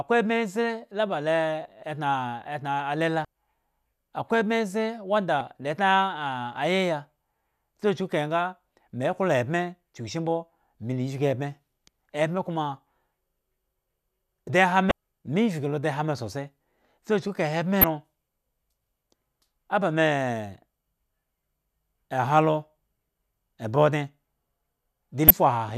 akwai ebme ze la ba e etna etna alala akwai ebme ze wanda de tna ayaya so chuku kale nga me klo ebme chuku shi mbo me le vgi ebme ebme kuma dee hame mi vgi lo de hame sosai soi chuku kahe ebme lo aba eha loe ba odne de fu haha